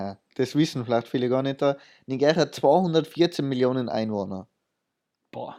her das wissen vielleicht viele gar nicht da. Nigeria hat 214 Millionen Einwohner. Boah.